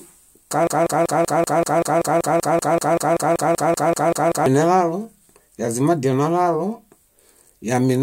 ebienenealalo, yazumadianalalo, yamin